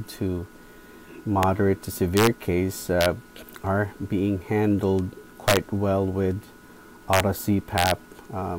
to moderate to severe case, uh, are being handled quite well with auto CPAP,